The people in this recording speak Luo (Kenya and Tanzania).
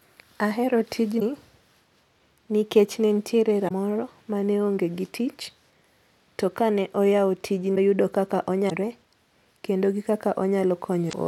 Ahero tijni nikech ne nitiere moro mane onge gi tich, to kane oyawo tijni, yudo kaka onyalo konyore kendo gi kaka onyalo konyo